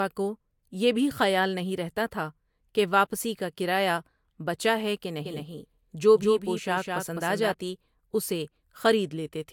کو یہ بھی خیال نہیں رہتا تھا کہ واپسی کا کرایہ بچا ہے کہ نہیں جو بھی پوشاک پسند آجاتی اسے خرید لیتے